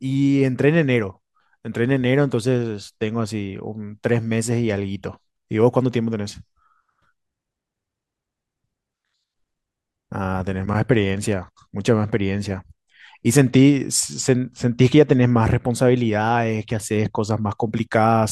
Y entré en enero. Entré en enero, entonces tengo así un tres meses y alguito. ¿Y vos cuánto tiempo tenés? Ah, tenés más experiencia, mucha más experiencia. Y sentí, sen- sentís que ya tenés más responsabilidades, que haces cosas más complicadas.